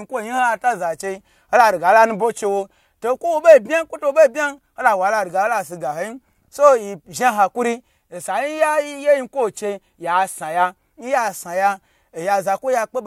yinkwo yi hoye hata za chei hola riga hola nubwo cheow to kwo wo bo bme kwo to wo bo bmen hala wala riga hola siga hoyin so yi zhi ha kuri osa nyayi yinkwo cheyi ya sna ya nya sna ya nya zakwoyi ya kpu